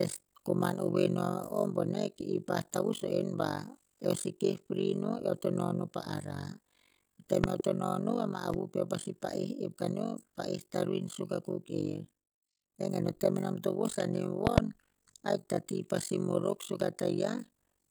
res koman ovoe no o boneh ki i pa tavus o en ba, eo seke free no eo to nonoh pa arah. Tem eo to nonoh ama avu peo pasi pa'eh ep kaneo pa'eh taruin suk akuk er. Vengen o tem enom to vos aniu von, ahik ta ti pasi morok suk a taia,